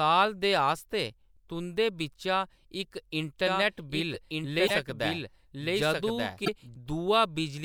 मसाल दे आस्तै तुं'दे बिच्चा इक इंटरनेट बिल्ल लेई सकदा ऐ जदूं दूआ बिजली